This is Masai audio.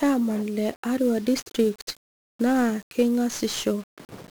chaaman le Arua district naa keng'ashisho.